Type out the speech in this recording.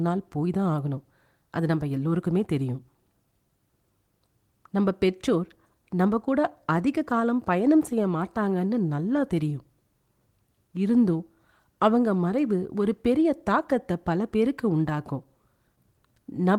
நாள் போய் தான் ஆகணும் அது நம்ம எல்லோருக்குமே தெரியும் நம்ம பெற்றோர் நம்ம கூட அதிக காலம் பயணம் செய்ய மாட்டாங்கன்னு நல்லா தெரியும் இருந்தும் அவங்க மறைவு ஒரு பெரிய தாக்கத்தை பல பேருக்கு உண்டாக்கும்